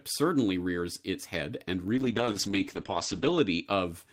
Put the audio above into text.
certainly rears its head and really does make the possibility of